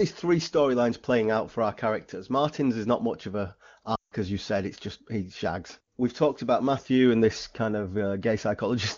these three storylines playing out for our characters. Martin's is not much of a arc, as you said. It's just he shags. We've talked about Matthew and this kind of uh, gay psychologist